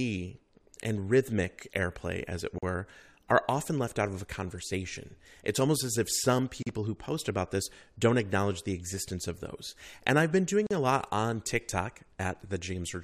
and rhythmic airplay, as it were, are often left out of a conversation. It's almost as if some people who post about this don't acknowledge the existence of those. And I've been doing a lot on TikTok at the James